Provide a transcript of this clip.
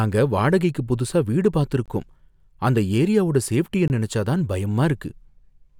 நாங்க வாடகைக்கு புதுசா வீடு பாத்துருக்கோம். அந்த ஏரியாவோட சேஃப்டிய நினைச்சா தான் பயமா இருக்கு.